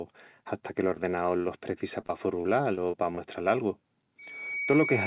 hata que l'ordenaol los precisa pa furrulal o pa muestral algu. Tolo que hazemus